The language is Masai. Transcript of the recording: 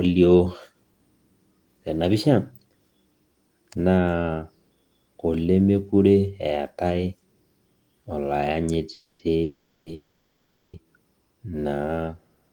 olio tenapisha na olemekure eetae oloanyiti oleng